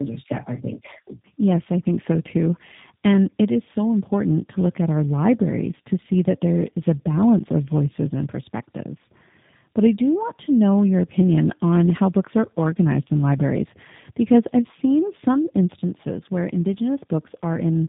step i think yes i think so too and it is so important to look at our libraries to see that there is a balance of voices and perspectives. But I do want to know your opinion on how books are organized in libraries because I've seen some instances where Indigenous books are in